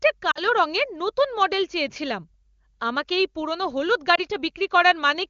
একটা কালো রঙের নতুন মডেল চেয়েছিলাম। আমাকে এই পুরনো হলুদ গাড়িটা বিক্রি করার মানে